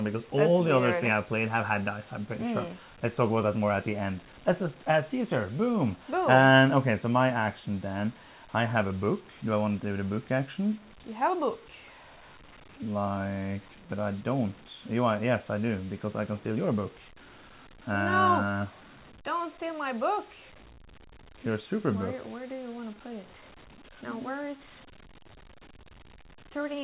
because That's all the weird. others we have played have had dice. I'm pretty mm. sure. Let's talk about that more at the end. That's just a teaser. Boom. Boom. And okay, so my action Dan. I have a book. Do I want to do the book action? You have a book. Like, but I don't. You are yes, I do because I can steal your book. Uh, no, don't steal my book. Your super where, book. Where do you want to put it? No, where is? 13